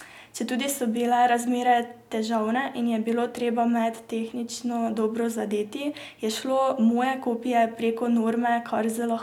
Četudi so bile razmere težavne in je bilo treba met tehnično dobro zadeti, je šlo moje kopje prek norme kar z